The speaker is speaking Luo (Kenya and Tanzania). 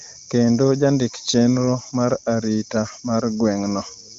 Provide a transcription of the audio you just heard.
kendo jandik chenro mar arita mar gweng'no,